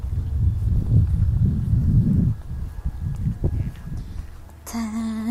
ten